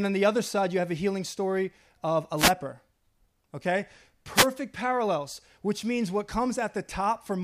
on the other side, you have a healing story of a leper. Okay? Perfect parallels, which means what comes at the top for